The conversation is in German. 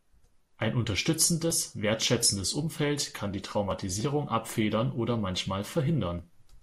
Ein unterstützendes, wertschätzendes Umfeld kann die Traumatisierung abfedern oder manchmal verhindern.